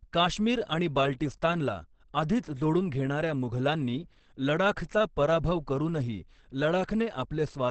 काश्मीर आणि बाल्टिस्तानला आधीच जोडून घेणाऱ्या मुघलांनी लडाखचा पराभव करूनही लडाखने आपले